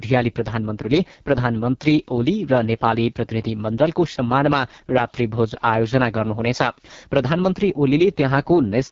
कम्बोडियाली प्रधानमन्त्रीले प्रधानमन्त्री ओली र नेपाली प्रतिनिधिमण्डलको सम्मानमा रात्रिभोज आयोजना घोषणा गर्नुहुनेछ प्रधानमन्त्री ओलीले त्यहाँको